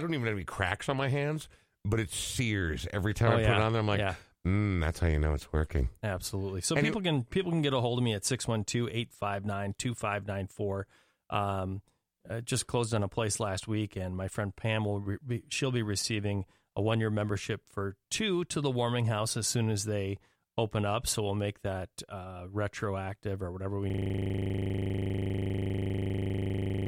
don't even have any cracks on my hands, but it sears every time oh, I yeah. put it on there. I'm like, yeah. mm, that's how you know it's working. Absolutely. So and people it, can people can get a hold of me at 612-859-2594. Um, just closed on a place last week, and my friend Pam will re- she'll be receiving a one year membership for two to the warming house as soon as they open up. So we'll make that uh, retroactive or whatever we